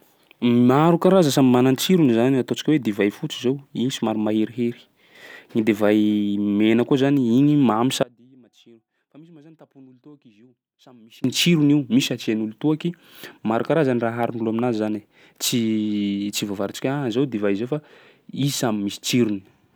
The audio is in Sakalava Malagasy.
Maro karaza, samby mana ny tsirony zany ataontsika hoe divay fotsy zao: igny somary maherihery; ny divay mena koa zany igny mamy ny tsirony io: misy asian'olo toaky, maro karazany raha aharon'olo aminazy zany e. Tsy tsy voafaritsiko ah zao divay zao fa izy samby misy tsirony.